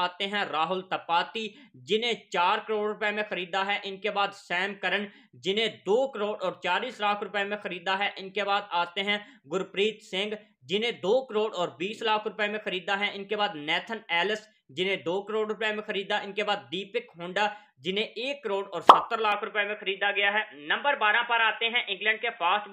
آتے ہیں راہل تپاتی جنہیں چار کروڑ روپے میں خریدا ہے ان کے بعد سیم کرن جنہیں دو کروڑ اور چالیس لاکھ روپے میں خریدا ہے ان کے بعد آتے ہیں گرپریت سنگھ جنہیں دو کروڑ اور بیس لاکھ روپے میں خریدا ہے ان کے بعد نیتھن ایلس جنہیں دو کروڑ روپے میں خریدا ان کے بعد دیپک ہونڈا جنہیں ایک کروڑ اور ستر لاکھ روپے میں خریدا گیا ہے نمبر بارہ پر آتے ہیں انگلینڈ کے فاسٹ